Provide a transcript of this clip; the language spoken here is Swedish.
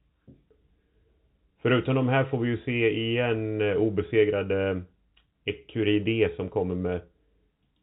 Förutom de här får vi ju se igen eh, obesegrade Ecurie som kommer med